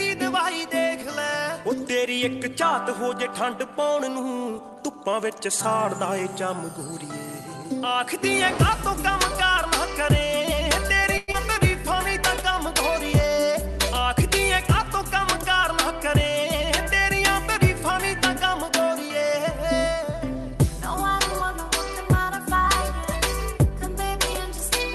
ਦੀ ਦਵਾਈ ਦੇਖ ਲੈ ਉਹ ਤੇਰੀ ਇੱਕ ਝਾਤ ਹੋ ਜੇ ਠੰਡ ਪਾਉਣ ਨੂੰ ਧੁੱਪਾਂ ਵਿੱਚ ਸਾੜਦਾ ਏ ਚਮ ਗੋਰੀਏ ਆਖਦੀ ਐ ਕਾ ਤੋਂ ਕੰਮ